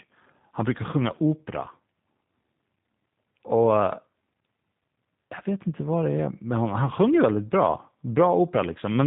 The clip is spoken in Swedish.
Han brukar sjunga opera. Och jag vet inte vad det är med honom. Han sjunger väldigt bra. Bra opera liksom. Men